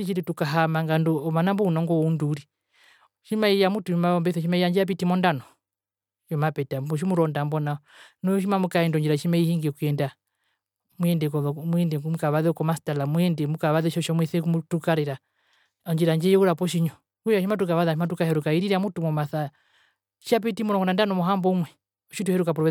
tjirirtjiri tukahaama ngandu omana imbo ounongo woundu uriri. Tjimaiya mutu ombesi tjimaiya jandje yapiti mondano yomapeta, imbo otjimuronda mbo nao. Nu tjimamukaenda ondjira tjimaihingi okuyenda muyende mukavaze o khomasdal muyende mukavaze itjo otjomuise mutukarera ondjira tjandje yeura potjinjo, okutja tjimatukavaza tjimatukaheruka irira mutu momasa ya tjiyapiti omurongo nandano mohamboumwe otjituheruka poruveze poruveze